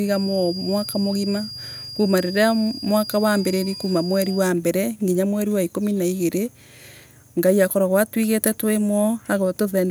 moyo mwaka mugima kuuma riria mwaka wambiririe kuuma mweri wa mbere, nginya mweri wa ikumi na igiri, Ngai akorogwa atuigite tuii moo agatuvaagatuthengutiria